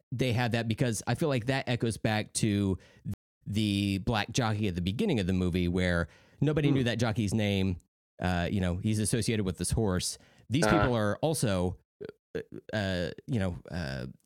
they had that because I feel like that echoes back to the black jockey at the beginning of the movie where nobody mm. knew that jockey's name. Uh, you know, he's associated with this horse. These uh-huh. people are also, uh, uh you know, uh,